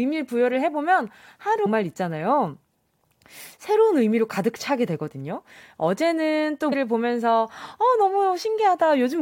의미 부여를 해보면 하루가 정말 있잖아요. 새로운 의미로 가득 차게 되거든요. 어제는 또 보면서 어 너무 신기하다. 요즘